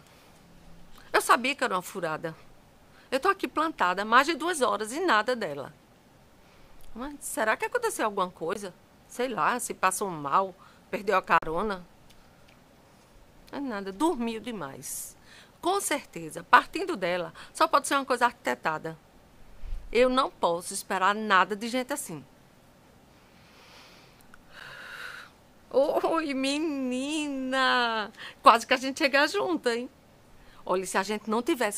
Eu sabia que era uma furada. Eu estou aqui plantada mais de duas horas e nada dela. Mas será que aconteceu alguma coisa? Sei lá, se passou mal, perdeu a carona. Não é nada, dormiu demais. Com certeza, partindo dela, só pode ser uma coisa arquitetada. Eu não posso esperar nada de gente assim. Oi, menina! Quase que a gente chega junto, hein? Olha, se a gente não tivesse